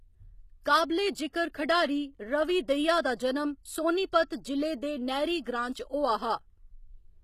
काबले जिकर खढारी रवि दहिया दा जनम सोनीपत जि'ले दे नहरी ग्रांऽ च होआ हा।